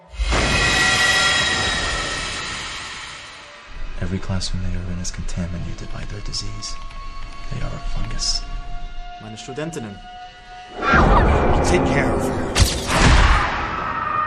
Every classroom they are in is contaminated by their disease. They are a fungus. Meine Studentinnen. I'll take care of her.